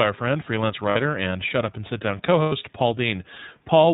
by our friend, freelance writer, and Shut Up and Sit Down co host, Paul Dean. Paul,